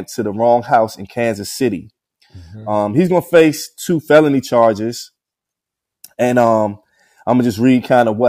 to the wrong house in Kansas City. Mm-hmm. Um, he's going to face two felony charges. And um, I'm going to just read kind of what